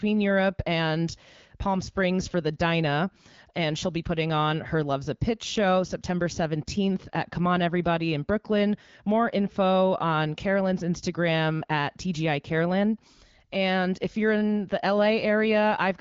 between Europe and Palm Springs for the Dinah, and she'll be putting on her Loves a Pitch show September 17th at Come On Everybody in Brooklyn. More info on Carolyn's Instagram at TGI Carolyn. And if you're in the LA area, I've